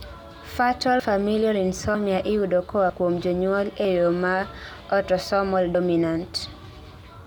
Fatal familial insomnia (FFI) iyudo koa kuom jonyuol yoo ma autosomal dominant